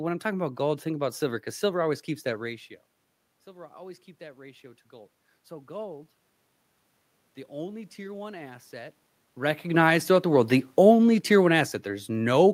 when I'm talking about gold, think about silver because silver always keeps that ratio. Silver always keep that ratio to gold. So gold, the only tier one asset recognized throughout the world, the only tier one asset. There's no